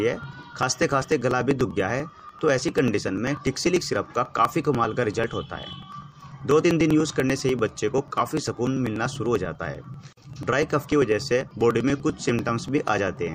है खांसते खांसते गला भी दुख गया है तो ऐसी कंडीशन में टिक्सिलिक सिरप का काफ़ी कमाल का रिजल्ट होता है दो तीन दिन यूज़ करने से ही बच्चे को काफ़ी सुकून मिलना शुरू हो जाता है ड्राई कफ की वजह से बॉडी में कुछ सिम्टम्स भी आ जाते